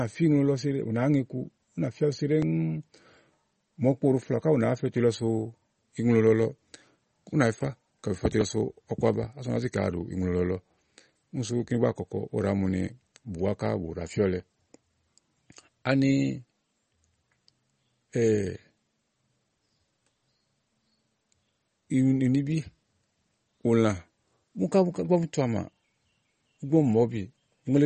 fí iŋlu lɔlɔ ù nàá ŋe iku ù nà Fí awu si màa okpo ɖóo Floà kàèe ù fe ɔtilɔ so iŋlu lɔlɔɔ̀ ù nà yifà fèfè ɔtilɔ so ɔku baba kàsa ù nà zizi wàa ɖù iŋlu lɔlɔ. Kíni bùa kɔkɔ òwo ɖàá mu ni bùwa kà bù ɖa fíɔlɛ. Ani ùnibíbí blɛ̀ɛ ùlã, ìgbɔ ùni tu àmá ùni mà ùbì ùŋle